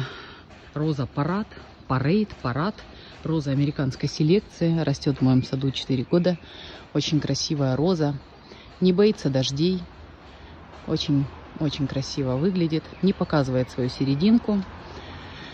роза парад, парейд, парад. Роза американской селекции, растет в моем саду 4 года. Очень красивая роза, не боится дождей, очень, очень красиво выглядит. Не показывает свою серединку.